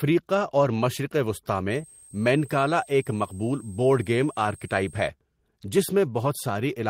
افریقہ اور مشرق وسطی میں، مینکالا ایک مقبول بورڈ گیم آرکیٹائپ ہے جس میں بہت ساری